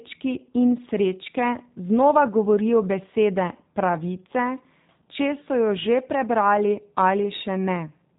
in Srečke znova govorijo besede Pravice, če so jo že prebrali ali še ne.